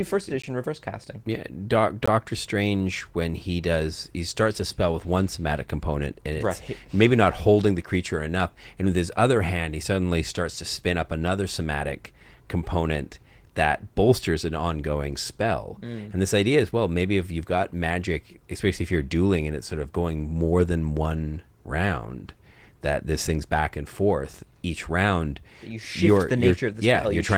first edition reverse casting. Yeah, Doc, Doctor Strange when he does he starts a spell with one somatic component and it's right. maybe not holding the creature enough, and with his other hand he suddenly starts to spin up another somatic component that bolsters an ongoing spell. Mm. And this idea is well, maybe if you've got magic, especially if you're dueling and it's sort of going more than one round, that this thing's back and forth each round, you shift you're, the nature of the yeah, spell. You're you trying